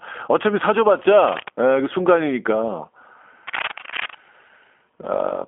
어차피 사줘봤자, 예, 그 순간이니까. 아,